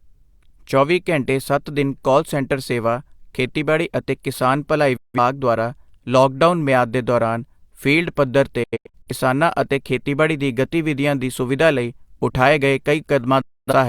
ਚੌਵੀ ਘੰਟੇ ਸੱਤ ਦਿਨ ਕਾਲ ਸੈਂਟਰ ਸੇਵਾ ਖੇਤੀਬਾੜੀ ਅਤੇ ਕਿਸਾਨ ਭਲਾਈ ਵਿਭਾਗ ਦੁਆਰਾ ਲੌਕਡਾਊਨ ਮਿਆਦ ਦੇ ਦੌਰਾਨ ਫੀਲਡ ਪੱਧਰ ਤੇ ਕਿਸਾਨਾਂ ਅਤੇ ਖੇਤੀਬਾੜੀ ਦੀ ਗਤੀਵਿਧੀਆਂ ਦੀ ਸੁਵਿਧਾ ਲਈ ਉਠਾਏ ਗਏ ਕਈ ਕਦਮਾਂ ਹਿੱਸਾ